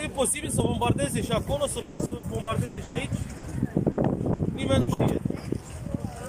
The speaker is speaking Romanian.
e posibil să bombardeze și acolo, să poată să bombardeze și aici. Nimeni nu știe.